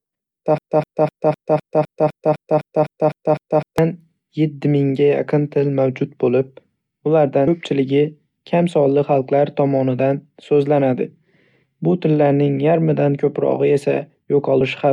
yetti mingga yaqin til mavjud bo‘lib, ulardan ko‘pchiligi kam sonli xalqlar tomonidan so‘zlanadi. Bu tillarning yarmidan ko‘prog‘i esa yo‘qolish